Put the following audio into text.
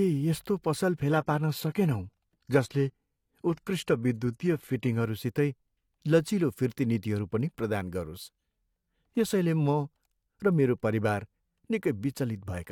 यस्तो पसल फेला पार्न सकेनौँ जसले उत्कृष्ट विद्युतीय फिटिङ्हरूसितै लचिलो फिर्ती नीतिहरू पनि प्रदान गरोस्, यसैले म र मेरो परिवार निकै विचलित भएका